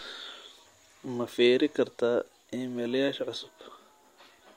ma firi kartaa iimaylyasha cusub